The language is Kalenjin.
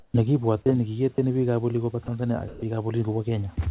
nekibwaten kikieten bik ab oli koba tanzania ak bik ab olin kobwa kenya